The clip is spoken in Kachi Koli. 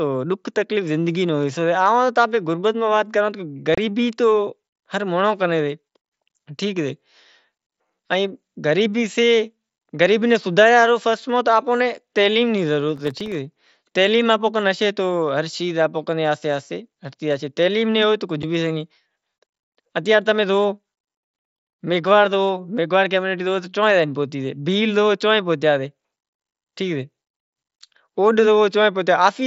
تو ڈوکھ تکلیف زندگی نو حصو سے امیں وات کراں غریبی تو ہر مانڑو میں سے غریبی نوں سدھارے ہاروں تعلیم نی ضرورت سے تعلیم نی ہوئی تو مجبوری سے۔ تمیں جو میگھواڑ بھیل اوڈ